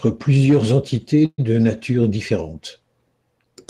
plusieurs entités de nature différente.